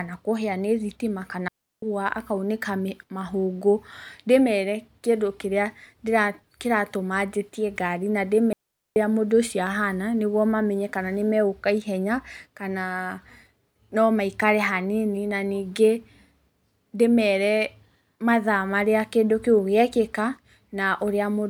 kana kũhĩa nĩ thitima, kana kũgũa akaunĩka mahũngũ, ndĩmere kĩndũ kĩrĩa kĩratũma njĩtie ngari na ndĩmere ũrĩa mũndũ ũcio ahana, nĩ guo mamenye kana nĩ megũka ihenya, kana no maikare hanini, na ningĩ ndĩmere mathaa marĩa kĩndũ kĩu gĩekĩka, na ũrĩa mũndu